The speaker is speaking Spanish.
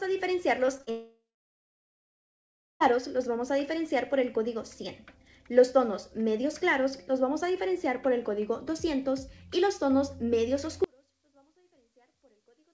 a diferenciarlos en claros los vamos a diferenciar por el código 100. Los tonos medios claros los vamos a diferenciar por el código 200 y los tonos medios oscuros